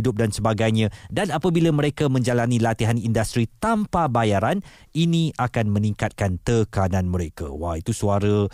hidup dan sebagainya dan apabila mereka menjalani latihan industri tanpa bayaran ini akan meningkatkan tekanan mereka wah itu suara